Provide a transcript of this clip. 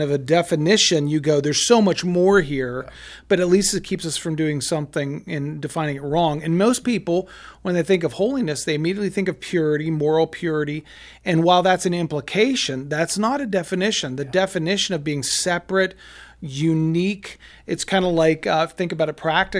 of a definition, you go, there's so much more here. Yeah. But at least it keeps us from doing something and defining it wrong. And most people, when they think of holiness, they immediately think of purity, moral purity. And while that's an implication, that's not a definition. The yeah. definition of being separate, unique. It's kind of like uh, think about it